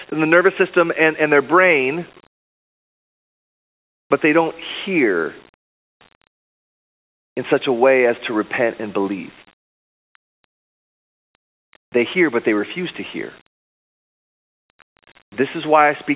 to the nervous system and, and their brain, but they don't hear in such a way as to repent and believe. They hear, but they refuse to hear. This is why I speak